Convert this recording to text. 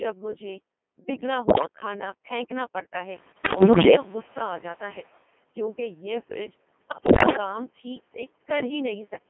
جب مجھے بگڑا ہوا کھانا پھینکنا پڑتا ہے تو مجھے غصہ آ جاتا ہے کیونکہ یہ فریج اپنا کام ٹھیک سے کر ہی نہیں سکتا!